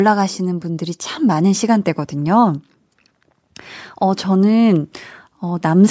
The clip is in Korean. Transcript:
올라가시는 분들이 참 많은 시간대거든요. 어, 저는, 어,